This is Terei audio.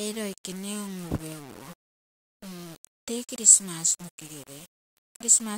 ee loikene un-upeguo tee christmas nokegere, christmas